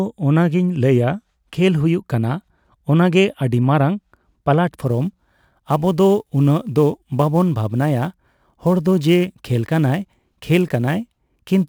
ᱚᱱᱟᱜᱤᱧ ᱞᱟᱹᱭᱟ ᱠᱷᱮᱞ ᱦᱩᱭᱩᱜ ᱠᱟᱱᱟ ᱚᱱᱟᱜᱮ ᱟᱹᱰᱤ ᱢᱟᱨᱟᱝ ᱯᱟᱞᱟᱴᱯᱷᱚᱨᱚᱢ ᱟᱵᱚᱫᱚ ᱩᱱᱟᱹᱜ ᱫᱚ ᱵᱟᱵᱚᱱ ᱵᱷᱟᱵᱱᱟᱭᱟ ᱦᱚᱲ ᱫᱚ ᱡᱮ ᱠᱷᱮᱞ ᱠᱟᱱᱟᱭ ᱠᱷᱮᱞ ᱠᱟᱱᱟᱭ ᱠᱤᱱᱛᱩ